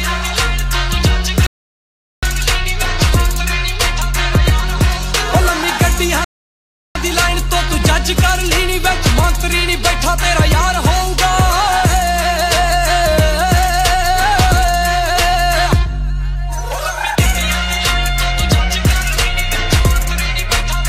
ਲੰਮੀ ਗੱਡੀਆਂ ਦੀ ਲਾਈਨ ਤੋਂ ਤੂੰ ਜੱਜ ਕਰ